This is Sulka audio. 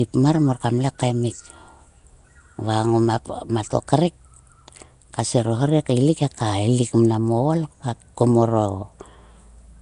pmar mor kam le kaemik. Va ngoma mat a krek. Kaser o ho he kaelik he elik mnam o ool. Komor o